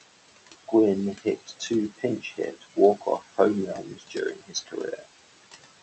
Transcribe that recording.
Gwynn hit two pinch-hit walk-off home runs during his career.